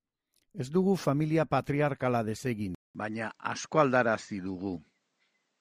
Ez dugu familia patriarkala desegin, baina asko aldarazi dugu.